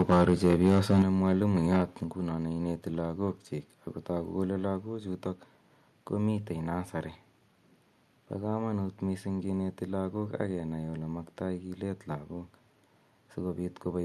koboru chepyoso ne mwalimoiyot nguno neineti lagokchik, ak kotoku kole lagochuto komitei nursery, bo kamanut mising kineti lagok ak kenai ole maktoi kilet lagok, si kobit